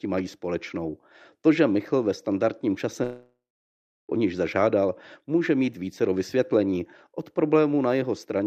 mají společnou. To, že Michl ve standardním čase o níž zažádal, může mít vícero vysvětlení. Od problémů na jeho straně